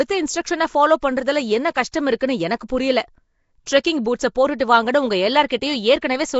இன்ஸ்ட்ரக்ஷன follow பண்றதுல என்ன கஷ்டம் இருக்குனு எனக்கு புரியல, டிரெக்கிங் பூட்ஸ போட்டுட்டு வாங்கன்னு உங்க எல்லார்கிட்டயும் ஏற்கனவே